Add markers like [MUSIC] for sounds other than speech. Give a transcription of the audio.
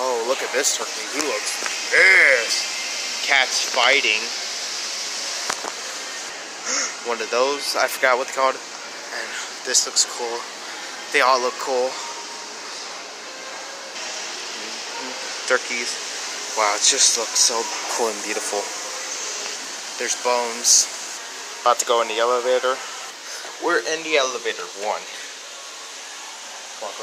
Oh, look at this turkey. He looks fierce. Cats fighting. [GASPS] One of those. I forgot what they called. And this looks cool. They all look cool. Mm-hmm. Turkeys. Wow, it just looks so cool and beautiful. there's bones. About to go in the elevator. We're in the elevator one. Come on,